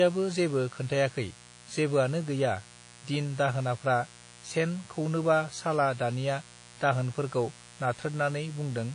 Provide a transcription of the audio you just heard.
जेबो खोन्थायाखै जेबोआनो गैया दिन दाहोनाफ्रा सेन खौनोबा साला दानिया दाहोन फोरखौ नाथ्रोथनानै बुंदों